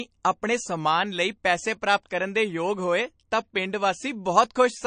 ਆਪਣੇ ਸਮਾਨ ਲਈ ਪੈਸੇ ਪ੍ਰਾਪਤ ਕਰਨ ਦੇ ਯੋਗ ਹੋਏ ਤਾਂ ਪਿੰਡ ਵਾਸੀ ਬਹੁਤ ਖੁਸ਼